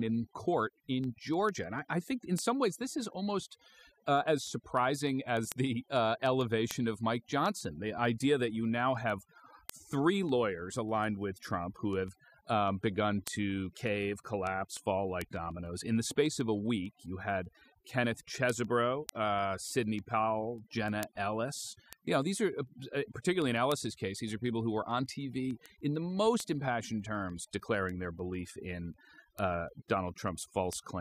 in court in Georgia. And I, I think in some ways this is almost uh, as surprising as the uh, elevation of Mike Johnson. The idea that you now have three lawyers aligned with Trump who have um, begun to cave, collapse, fall like dominoes. In the space of a week, you had Kenneth Chesebro, uh, Sidney Powell, Jenna Ellis. You know, these are, uh, uh, particularly in Ellis's case, these are people who were on TV in the most impassioned terms declaring their belief in uh, Donald Trump's false